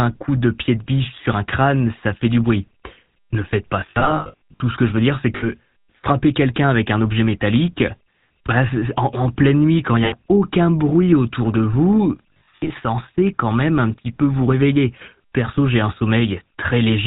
un coup de pied de biche sur un crâne, ça fait du bruit. Ne faites pas ça. Tout ce que je veux dire, c'est que frapper quelqu'un avec un objet métallique, en, en, pleine nuit, quand il n'y aucun bruit autour de vous, c'est censé quand même un petit peu vous réveiller. Perso, j'ai un sommeil très léger,